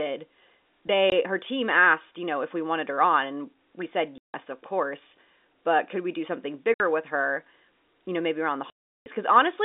did, they her team asked, you know, if we wanted her on and we said yes, of course, but could we do something bigger with her? you know, maybe around the Because honestly,